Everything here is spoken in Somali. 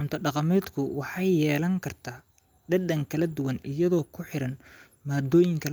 Cunto dhaqameedku waxay yeelan kartaa dhadhan kala duwan iyadoo ku xiran maaddooyinka